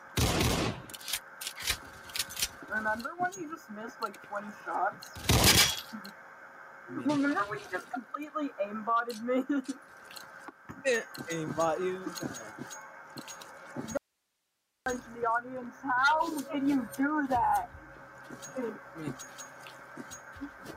Remember when you just missed like 20 shots? Remember when you just completely aimbotted me? aimbot you? to the audience, how did you do that?